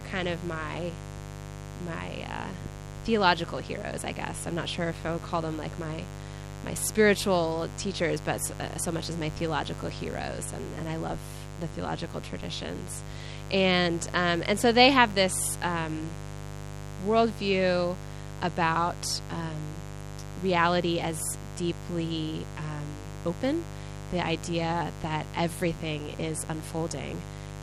kind of my, my uh, theological heroes, I guess. I'm not sure if I would call them like my my spiritual teachers, but uh, so, much as my theological heroes, and, and I love the theological traditions, and um, and so they have this um, worldview about um, reality as deeply um, open, the idea that everything is unfolding